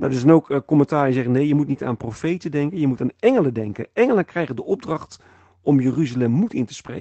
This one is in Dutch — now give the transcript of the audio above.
Nou, er zijn ook uh, eh, commentaren die zeggen: nee, je moet niet aan profeten denken, je moet aan engelen denken. Engelen krijgen de opdracht om Jeruzalem moed in te spreken.